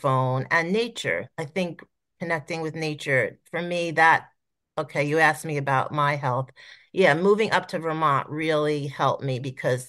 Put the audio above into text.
phone and nature i think connecting with nature for me that okay you asked me about my health yeah moving up to vermont really helped me because